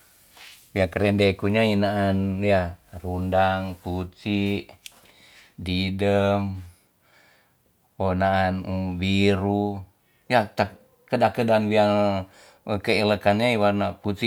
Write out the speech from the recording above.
Ya kerende ku nyai naan ya rundang, putik, didem, we naan um biru. ya tak kedak kedan wia ke elekan nya warna putik,